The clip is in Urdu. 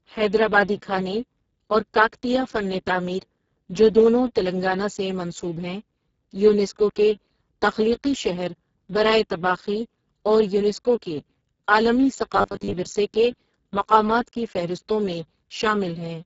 حیدرآبادی کھانے اور کاکتیہ فن تعمیر، جو دونوں تلنگانہ سے منسوب ہیں، یونیسکو کے تخلیقی شہر برائے طباخی اور یونیسکو کے عالمی ثقافتی ورثے کے مقامات کی فہرستوں میں شامل ہیں۔